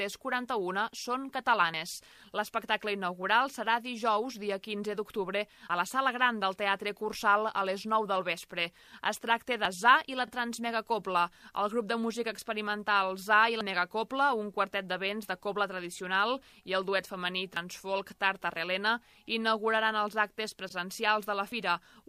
41 són catalanes. L'espectacle inaugural serà dijous, dia 15 d'octubre, a la Sala Gran del Teatre Cursal a les 9 del vespre. Es tracta de ZA i la Copla, el grup de música experimental ZA i la Copla, un quartet de vents de cobla tradicional i el duet femení Transfolk Tartarrelena inauguraran els actes presencials de la fira,